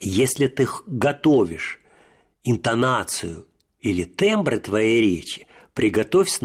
Если ты готовишь интонацию или тембры твоей речи, приготовь